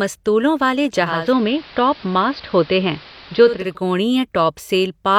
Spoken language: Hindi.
मस्तूलों वाले जहाज़ों में टॉपमास्ट होते हैं जो त्रिकोणीय टॉपसेल पाल